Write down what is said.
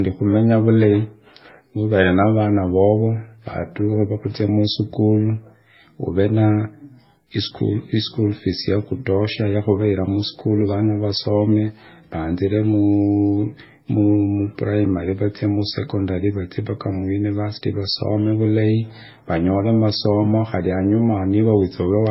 komenya vurahi noveye navana vovo vaduki kuzia msukulu ove nisukuru fees yakutosha yokukasira musukuru avana vasome vanzie mu- muprimary vazia msecondary vazia mpaka muniversity vasome vurahi vanyore amasomo kari